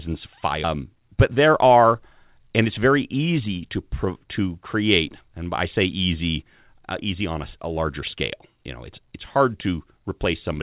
Fios. Um, but there are, and it's very easy to, pro- to create, and I say easy, uh, easy on a, a larger scale. You know, it's, it's hard to replace somebody